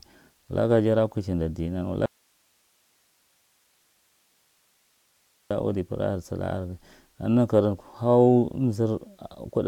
laka jada kuchinda dinan wah laka kamda udi kuda suda arghi kaneghi nan karou hauumzur kuda